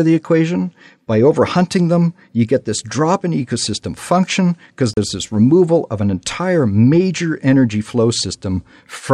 of the equation, by overhunting them, you get this drop in ecosystem function because there's this removal of an entire major energy flow system